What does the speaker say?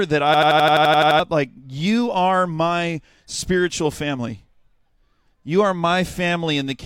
that I'd up. Like, you are my spiritual family. You are my family in the